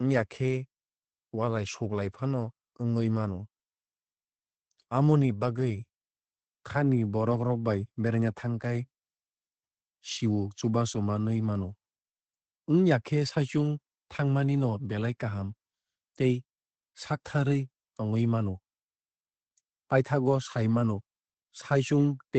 wngya khe walai suklai faano wngui mano. Amoni bagwui khani borok rok bai beraina thngkhai se o chubachu manwui mano. Wngyakhe saichung thangmani no belai kaham tei saaktharwui tongui mano. Paithaokgo sai mano saichung